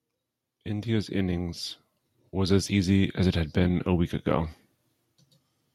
India's innings was as easy as it had been a week ago.